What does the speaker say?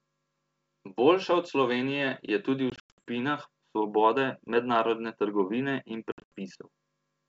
Boljša od Slovenije je tudi v skupinah svobode mednarodne trgovine in predpisov.